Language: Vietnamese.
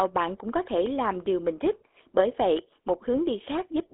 bạn cũng có thể làm điều mình thích bởi vậy một hướng đi khác giúp